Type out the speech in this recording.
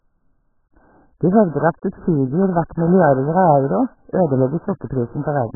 De hevder at subsidier verdt milliarder av euro ødelegger sukkerprisen på